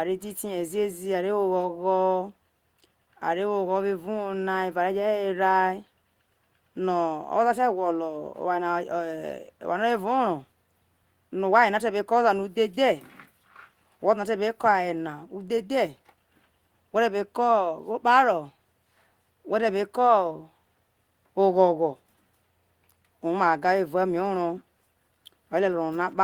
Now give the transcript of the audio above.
re diti ye ziezi are wo oghaghi are wo ogho gho evao uwo na evareje weria no oza te gwolo oware no oro evao oro no oza na te be ko oza ne udhedhe whe oza na te, be ke aye na udhedhe we te be obokparo whe te be keo oghogho owoma gaga evao eme oro ore lelie